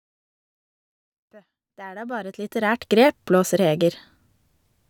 - Pøh, det er da bare et litterært grep, blåser Heger.